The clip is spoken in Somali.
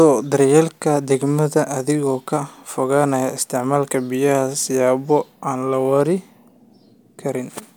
daryeelka deegaanka adiga oo ka fogaanaya isticmaalka biyaha siyaabo aan la waari karin.